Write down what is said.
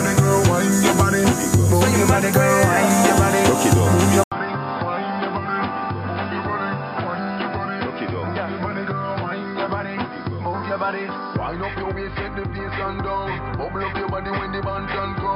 body. Wind up your waist, set the pace and down. Bubble up your body when the band can